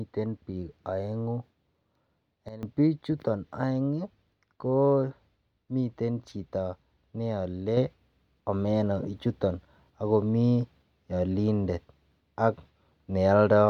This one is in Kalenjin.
komiten bik oengu en bikchuton oeng ko miten chito neole omena ichuton akomi olindet ak neoldo